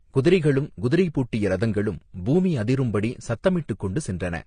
குதிரைகளும் குதிரை பூட்டிய ரதங்களும் பூமி அதிரும்படி சத்தமிட்டுக் கொண்டு சென்றன.